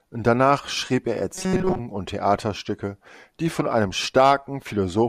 Danach schrieb er Erzählungen und Theaterstücke, die von einem starken philosophischen